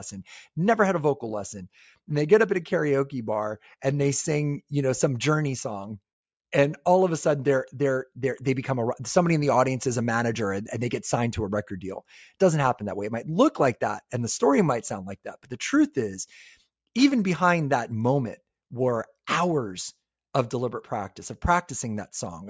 lesson, never had a vocal lesson. And they get up at a karaoke bar and they sing, you know, some journey song and all of a sudden they're they're they they become a somebody in the audience is a manager and, and they get signed to a record deal it doesn't happen that way it might look like that and the story might sound like that but the truth is even behind that moment were hours of deliberate practice of practicing that song